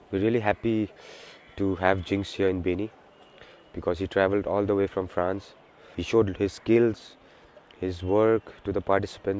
We're really happy to have Jinks here in Beni because he traveled all the way from France. He showed his skills, his work to the participants,